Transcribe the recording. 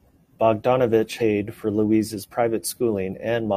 Bogdanovich paid for Louise's private schooling and